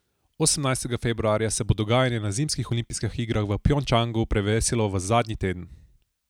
Osemnajstega februarja se bo dogajanje na zimskih olimpijskih igrah v Pjongčangu prevesilo v zadnji teden.